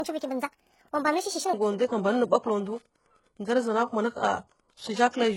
wa mbwa mǝl shǝ nǝ ngga nda nja ri za na kuma nǝ ri swa za kǝl